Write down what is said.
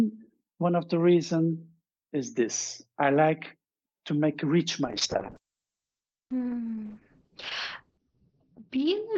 one of the reason is this. I like to make rich my style. Hmm. Being